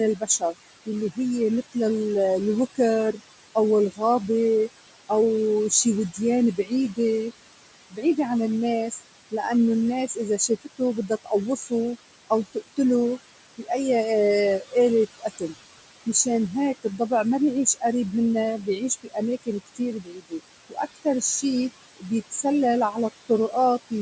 البشر يلّي هيّ متل ال- الوكِر، أو الغابة، أو شي وديان بعيدة بعيدة عن النّاس لإنّو النّاس إذا شافِتو بدّا تئوّصو أو تِئْتِلو بي أيّا آلة أتل، مِشان هيك الضّبع ما بي عيش أريب مِنّا بي عيش بي أماكن كتير بعيدة وأكتر شي بيتسلّل على الطُّرُئات